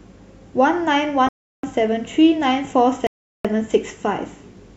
one nine one seven three nine four seven six five